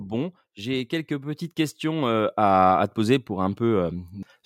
bon, j'ai quelques petites questions à, te poser pour un peu